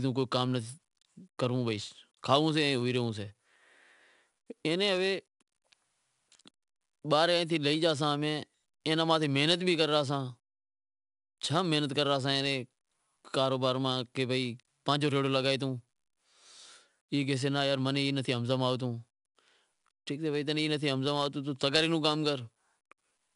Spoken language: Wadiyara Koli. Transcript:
بیزو کو کام کرنڑو پئیسے، کھائنڑو سے ہوئے رہیو سے، بارہیں سیں لئی گیاسیں، اینے ماتھے محنت بھی کرے رہیا ساں، چھا محنت کرے رہیا ساں، کاروبار میں کہاوشاں پانجو ریڑہو لگاشو تو ای کہاشے یار ناں ای ماں نیں ہمز میں نتھی آوتو، ٹھیک اے بھائی تمیں ای ہمز میں نتھی آوتو تو توں تغاری روں کام کر،